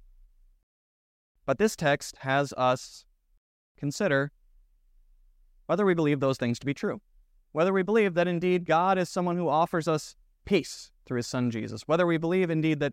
But this text has us consider whether we believe those things to be true, whether we believe that indeed God is someone who offers us peace through his son Jesus, whether we believe indeed that